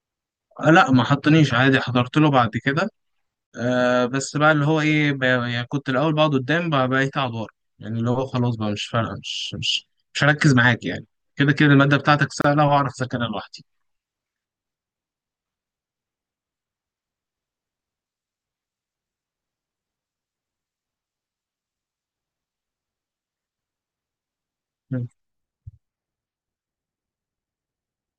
آه، لا ما حطنيش عادي حضرت له بعد كده آه بس بقى اللي هو ايه ب- يعني كنت الاول بقعد قدام بقى بقيت اقعد ورا يعني اللي هو خلاص بقى مش فارقه مش مش مش هركز معاك يعني كده كده الماده بتاعتك سهله وهعرف اذاكرها لوحدي مم.